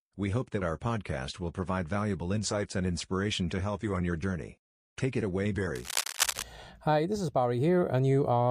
we hope that our podcast will provide valuable insights and inspiration to help you on your journey. Take it away, Barry. Hi, this is Barry here, and you are